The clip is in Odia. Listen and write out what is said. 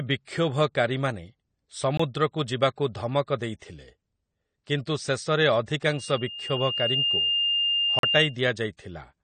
ବିକ୍ଷୋଭକାରୀମାନେ ସମୁଦ୍ରକୁ ଯିବାକୁ ଧମକ ଦେଇଥିଲେ, କିନ୍ତୁ ଶେଷରେ ଅଧିକାଂଶ ବିକ୍ଷୋଭକାରୀଙ୍କୁ ହଟାଇ ଦିଆଯାଇଥିଲା